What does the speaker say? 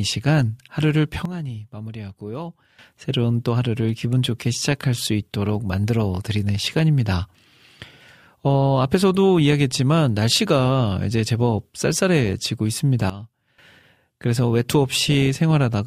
이 시간 하루를 평안히 마무리하고요. 새로운 또 하루를 기분 좋게 시작할 수 있도록 만들어 드리는 시간입니다. 어, 앞에서도 이야기했지만 날씨가 이제 제법 쌀쌀해지고 있습니다. 그래서 외투 없이 생활하다가